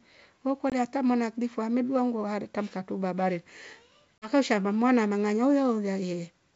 hukolia hata mwana akdifo ameduua ngo ware tamka tu babare mpaka shava mwana manga nyoyo laiehe